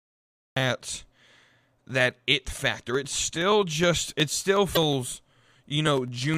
missing that that it factor. It's still just it still feels, you know, junior